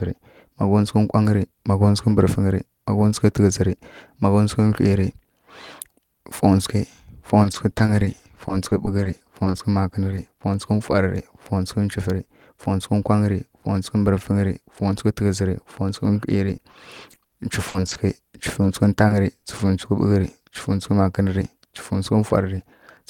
maguntsaghi nkwangyǝri maguntsaghi mbǝrǝfǝngyri maguntsaghi tǝghǝsǝri maguntsaghi wkliri mfwountsghǝ mfwountsǝghǝ tanǝri mfwountsǝghǝ ɓughǝri mfwountsǝghǝ makǝnǝri mfwountsǝghǝ mfwarri mfwountsǝghǝ nchwufǝri mfwountsǝghǝ nkwangyǝri mfwountsǝghǝ bǝrǝfǝngyri mfwountsǝghǝ tǝghǝsǝri mfwountsǝghǝ wkliri nchwufǝwtsǝghi nchwufǝwtsǝghi tanri nchwufǝwtsǝghi ɓughǝri nchwufǝwtsǝghi makǝnǝri nchwufǝwtsǝghi mfwarri